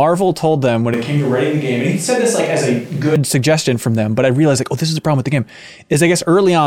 Marvel told them when it came to writing the game, and he said this like as a good suggestion from them, but I realized like, oh, this is the problem with the game. Is I guess early